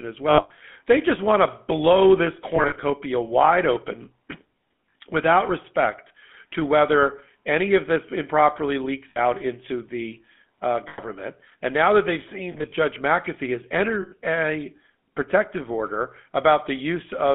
as well. They just want to blow this cornucopia wide open without respect to whether any of this improperly leaks out into the uh, government. And now that they've seen that Judge McAfee has entered a protective order about the use of